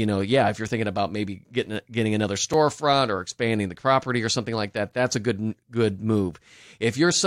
know, yeah, if you're thinking about maybe getting getting another storefront or expanding the property or something like that, that's a good good move. If you're